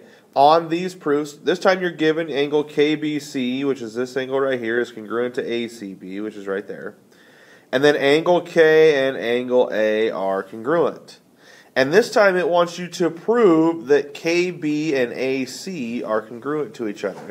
on these proofs, this time you're given angle KBC, which is this angle right here, is congruent to ACB, which is right there. And then angle K and angle A are congruent. And this time it wants you to prove that KB and AC are congruent to each other.